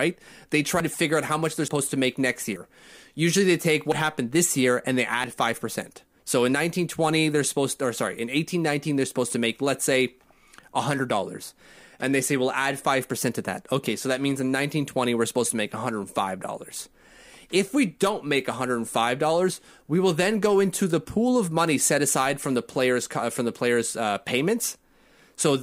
right? They try to figure out how much they're supposed to make next year. Usually they take what happened this year and they add 5%. So in 1920 they're supposed to, or sorry, in 1819 they're supposed to make let's say $100. And they say we'll add 5% to that. Okay, so that means in 1920 we're supposed to make $105. If we don't make $105, we will then go into the pool of money set aside from the players from the players uh, payments. So